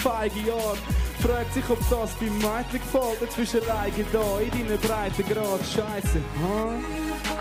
feige Art. Fragt sich, ob das beim Mädchen gefällt, zwischen Reigen da in deinen breiten Grad. Scheiße, ha?